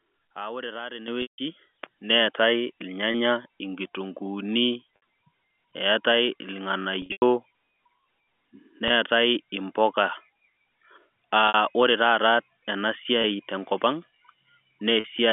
aa ore tenewuaji neetai irnganya, nkitunguni irng'anayio neetae mbuka ore taata enasiai tenkop naa esiai